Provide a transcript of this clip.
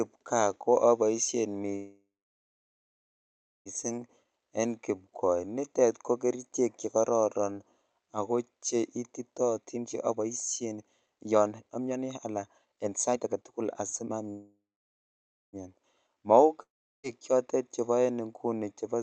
kipkaa ko aboisien mising en kipkoi. Nitet ko kerichek chekororon ago che ititootin che aboisien yon amiani ana ensait age tugul asimamian. Mau chotet chebo en inguni chebo